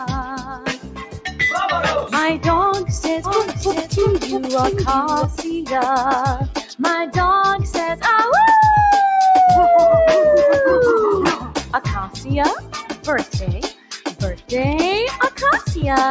Acacia. Birthday, birthday, Acacia.